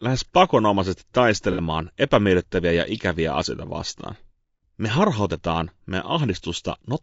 lähes pakonomaisesti taistelemaan epämiellyttäviä ja ikäviä asioita vastaan. Me harhautetaan me ahdistusta